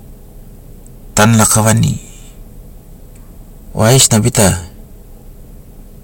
tanu lakavani o aiḡesina bita